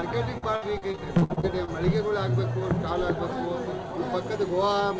marketing ಭಾಳ weak ಐತ್ರಿ marketing ಮಳಿಗೆಗಳು ಆಗಬೇಕು ಸ್ಟಾಲ್ ಆಗಬೇಕು